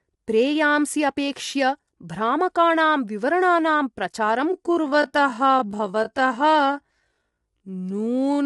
प्रेयांसि अपेक्ष्य भ्रामकाणां विवरणानां प्रचारं कुर्वतः भवतः नूनं